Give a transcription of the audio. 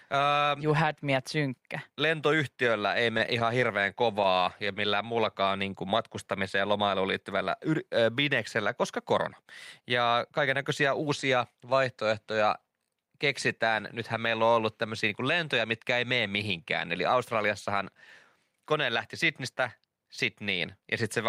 Öö, you had me at synkkä. Lentoyhtiöllä ei me ihan hirveän kovaa ja millään muullakaan niin kuin matkustamiseen ja lomailuun liittyvällä yr- ö, bineksellä, koska korona. Ja näköisiä uusia vaihtoehtoja keksitään. Nythän meillä on ollut tämmöisiä niin lentoja, mitkä ei mene mihinkään. Eli Australiassahan kone lähti Sydneystä sit niin. Ja sitten se